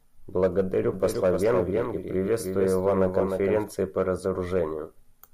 Благодарю посла Венгрии и приветствую его на Конференции по разоружению.